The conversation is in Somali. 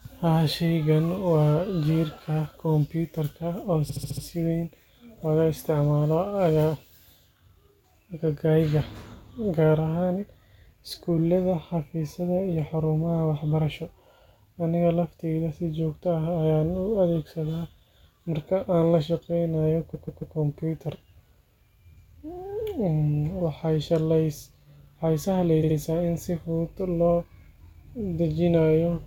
Haa, shaygan waa jiirka kumbuyuutarka oo si weyn looga isticmaalo agaggayga, gaar ahaan iskuullada, xafiisyada iyo xarumaha waxbarasho. Aniga laftayda si joogto ah ayaan u adeegsadaa marka aan la shaqeynayo kombiyuutar. Waxay sahlaysaa in si fudud loo dhaqaajiyo